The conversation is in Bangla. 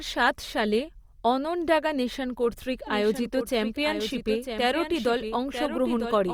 সালে, অনণ্ডাগা নেশন কর্তৃক আয়োজিত চ্যাম্পিয়নশিপে, তেরোটি দল অংশগ্রহণ করে।